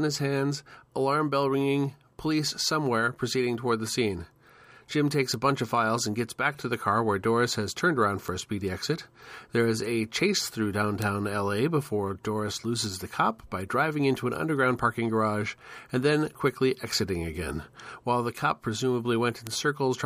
his hands, alarm bell ringing, police somewhere proceeding toward the scene. Jim takes a bunch of files and gets back to the car where Doris has turned around for a speedy exit. There is a chase through downtown LA before Doris loses the cop by driving into an underground parking garage and then quickly exiting again, while the cop presumably went in circles